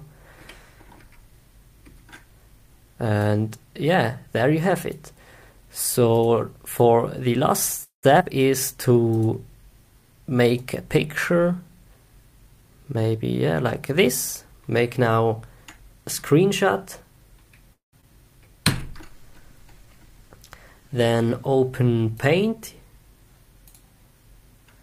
And yeah, there you have it. So for the last step is to make a picture, maybe yeah, like this. Make now screenshot, then open paint,